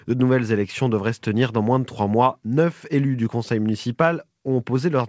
De nouvelles élections devraient se tenir dans moins de trois mois. Neuf élus du conseil municipal ont posé leur